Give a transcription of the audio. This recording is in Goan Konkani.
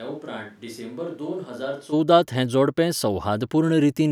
उपरांत डिसेंबर दोन हजार चोवदा त हे जोडपें सौहार्दपूर्ण रितीन